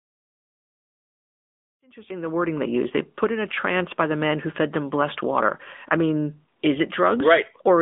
committed. Yeah. Well, I mean, it's interesting the wording they use. They put in a trance by the man who fed them blessed water. I mean, is it drugs? Right. Or